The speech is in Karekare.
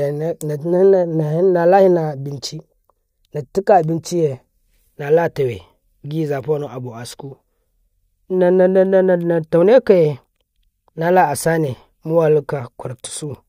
nalalaina abinci ntika abinci gi zafenan nada tanna kayi ƙartisu